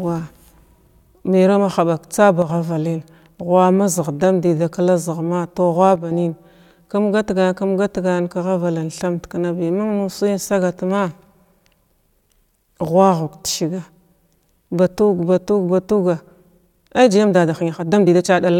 marama haɓak tsa ba ghavadən ghwa ma zəh damdəy da kla zəha tow ghwa ba nən kum gatgan kum gatgan ka ghavallən thamdknabi məng musən sagat ma ghwa ghrəg ta siga ba toug- ba toug ba tougwa hy jyam dada hənaha damdəy da cha ɗal